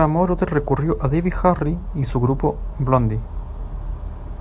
Moroder recurrió a Debbie Harry y su grupo Blondie.